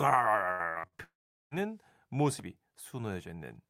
있는 모습이 수놓여져 있는